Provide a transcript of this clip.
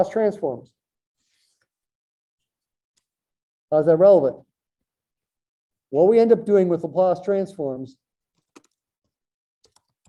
transforms. How's that relevant? What we end up doing with Laplace transforms